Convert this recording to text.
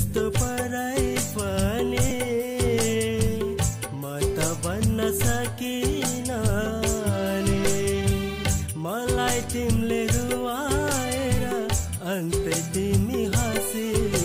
मलाई तिमीले रुवाएर अन्तै तिमी हाँसिदियो